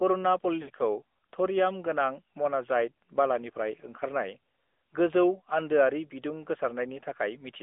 करूणापल्लीखौ थ'रियाम-गोनां म'नाजाइट बालानिफ्राय ओंखारनाय गोजौ आन्दोआरि बिदुं गोसारनायनि थाखाय